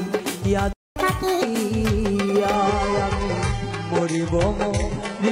ইয়া থাকি আমি মরিব মরিব